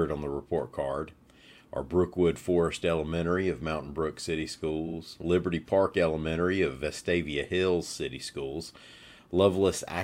on the report card are Brookwood Forest Elementary of Mountain Brook City Schools, Liberty Park Elementary of Vestavia Hills City Schools, Loveless